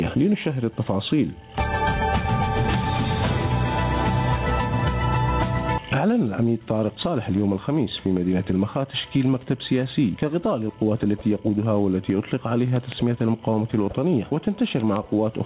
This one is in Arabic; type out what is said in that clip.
لنشاهد التفاصيل أعلن العميد طارق صالح اليوم الخميس في مدينة المخا تشكيل مكتب سياسي كغطاء للقوات التي يقودها والتي أطلق عليها تسمية المقاومة الوطنية وتنتشر مع قوات